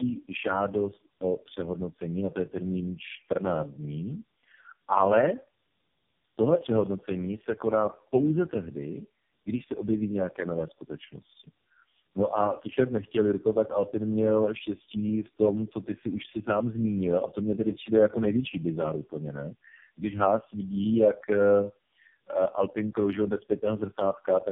žádost o přehodnocení, na to je termín 14 dní, ale tohle přehodnocení se koná pouze tehdy, když se objeví nějaké nové skutečnosti. No a co člověk nechtěl, Jirko, tak Alpin měl štěstí v tom, co ty si už si sám zmínil a co mě tedy přijde jako největší bizár úplně, ne? Když Haas vidí, jak eh, eh, Alpin kroužil bez zpětného zrcátka, tak